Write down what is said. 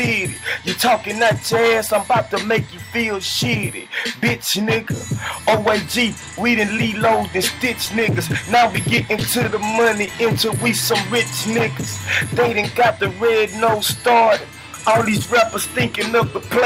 city. You talking that your ass, I'm about to make you feel shitty. Bitch nigga, OAG, we done lead load and stitch niggas. Now we getting to the money until we some rich niggas. They done got the red nose started. All these rappers thinking of the